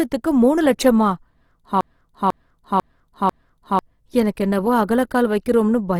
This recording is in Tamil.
வருஷத்துக்கு மூணு லட்சமா, எனக்கு என்னவோ அகலக் கால் வைக்குறோம்னு